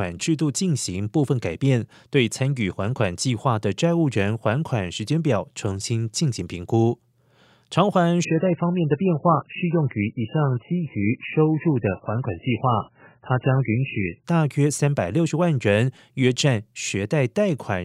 款制度进行部分改变，对参与还款计划的债务人还款时间表重新进行评估。偿还学贷方面的变化适用于一项基于收入的还款计划，它将允许大约三百六十万人，约占学贷贷款